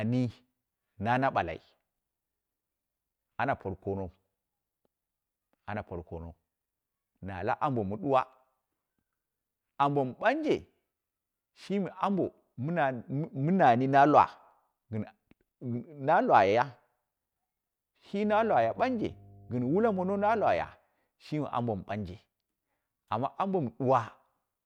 na na balai ana kir konou, ana por konou na la ambo ma duwa, ambo tng banje shimi ambo mɨna, mɨ nai na lwa gɨn na iwayu, shi na iwaya banje gɨn wula mono nu iwaya shimi anbo ma banje am bna ambo ma duwa,